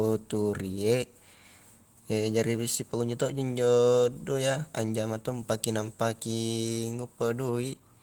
tu rie, jari si pakunju to ji injo doik a, anjama tong paki nampaki ngguppa doik,